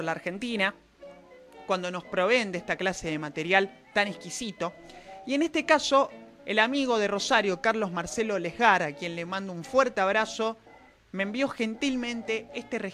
la Argentina cuando nos proveen de esta clase de material tan exquisito. Y en este caso, el amigo de Rosario, Carlos Marcelo Lesgar, a quien le mando un fuerte abrazo, me envió gentilmente este